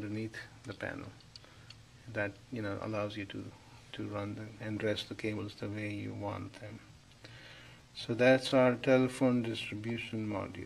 underneath the panel that you know allows you to to run the, and dress the cables the way you want them so that's our telephone distribution modules